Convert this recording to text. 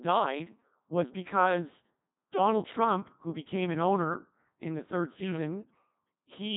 died was because Donald Trump, who became an owner in the third season, yeah he